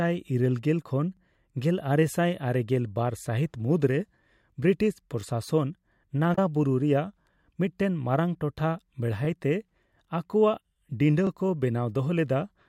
ᱤᱨᱟᱹᱞᱜᱮᱞ ᱠᱷᱚᱱ ᱜᱮᱞᱟᱨᱮᱥᱟᱭ ᱟᱨᱮᱜᱮᱞ ᱵᱟᱨ ᱥᱟᱹᱦᱤᱛ ᱢᱩᱫᱽᱨᱮ, ᱵᱨᱤᱴᱤᱥ ᱯᱨᱚᱥᱟᱥᱚᱱ ᱱᱟᱜᱟ ᱵᱩᱨᱩ ᱨᱮᱭᱟᱜ ᱢᱤᱫᱴᱮᱱ ᱢᱟᱨᱟᱝ ᱴᱚᱴᱷᱟ ᱵᱮᱲᱦᱟᱭᱛᱮ ᱟᱠᱚᱣᱟᱜ ᱰᱤᱸᱰᱟᱹ ᱠᱚ ᱵᱮᱱᱟᱣ ᱫᱚᱦᱚ ᱞᱮᱫᱟ